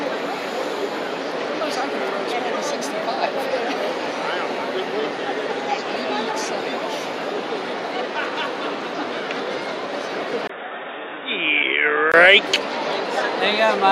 I 65. Yerike. They got a